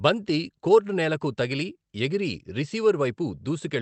బంతి కోర్టునేలకు తగిలి, ఎగిరి రిసీవర్ వైపు దూసుకెళ్తుంది.